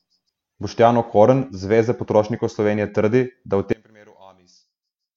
Boštjan Okorn, z Zveze potrošnikov Slovenije trdi, da v tem primeru Amis.